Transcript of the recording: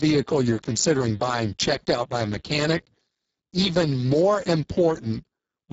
vehicle you're considering buying checked out by a mechanic. Even more important